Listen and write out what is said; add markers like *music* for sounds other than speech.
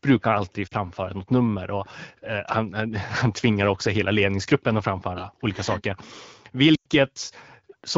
brukar han alltid framföra något nummer och eh, han, han, *laughs* han tvingar också hela ledningsgruppen att framföra olika saker. Vilket